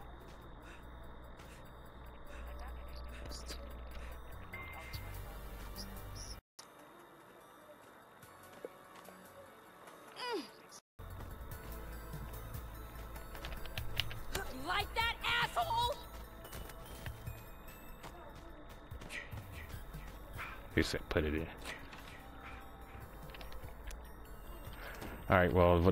Put it in. Alright, well,